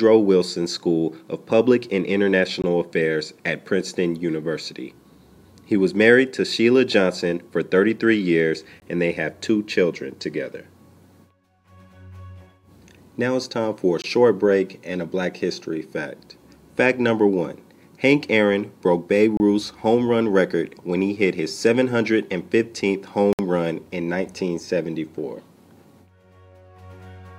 Wilson School of Public and International Affairs at Princeton University. He was married to Sheila Johnson for 33 years and they have two children together. Now it's time for a short break and a Black History fact. Fact number one Hank Aaron broke Babe Ruth's home run record when he hit his 715th home run in 1974.